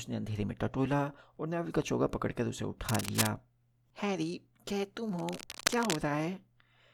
उसने अंधेरे में टटोला और नेविल का चोगा पकड़कर उसे उठा लिया हैरी क्या तुम हो क्या हो रहा है